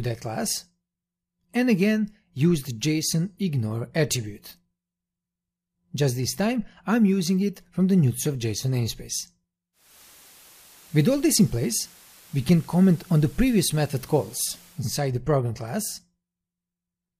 that class, and again use the JSON ignore attribute. Just this time, I'm using it from the JSON namespace. With all this in place, we can comment on the previous method calls inside the program class